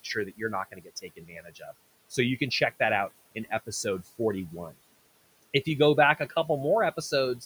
sure that you're not going to get taken advantage of. So you can check that out in episode 41. If you go back a couple more episodes,